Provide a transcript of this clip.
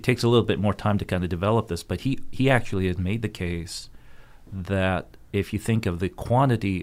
takes a little bit more time to kind of develop this, but he he actually has made the case that if you think of the quantity